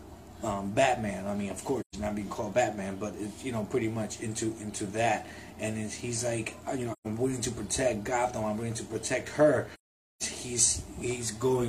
um, Batman. I mean, of course, he's not being called Batman, but you know, pretty much into into that. And he's like, uh, you know, I'm willing to protect Gotham. I'm willing to protect her he's he's going